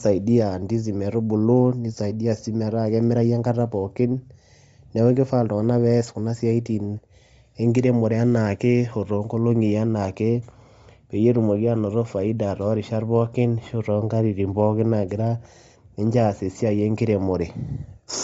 kisaidia ndizi metubulu, nisaidia sii metaa kemirayu enkata pookin. Neeku kifaa iltung'anak pees kuna siaitin enkiremore enaake oo too nkolong'i enaake peyie etumoki aanoto faida too rishat pookin ashu too nkatitin pookin naagira ninje aas esiai enkiremore.